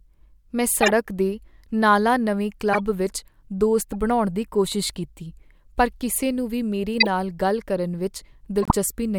ਮੈਂ ਸੜਕ ਦੇ ਨਾਲਾਂ ਨਵੇਂ ਕਲੱਬ ਵਿੱਚ ਦੋਸਤ ਬਣਾਉਣ ਦੀ ਕੋਸ਼ਿਸ਼ ਕੀਤੀ, ਪਰ ਕਿਸੇ ਨੂੰ ਵੀ ਮੇਰੇ ਨਾਲ ਗੱਲ ਕਰਨ ਵਿੱਚ ਦਿਲਚਸਪੀ